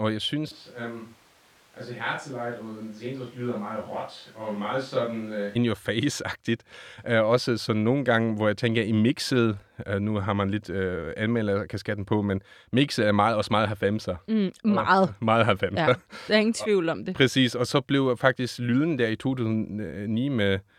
og jeg synes... Um, Altså Herzeleid og Sehnsucht lyder meget råt og ja. meget sådan uh, in your face-agtigt. Uh, også sådan nogle gange, hvor jeg tænker, i mixet, uh, nu har man lidt uh, kasketten på, men mixet er meget, også meget 90'er. Mm, meget. Og, meget 90'er. Ja, der er ingen tvivl om det. Præcis, og så blev faktisk lyden der i 2009 med